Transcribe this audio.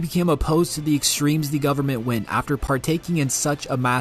became opposed to the extremes the government went after partaking in such a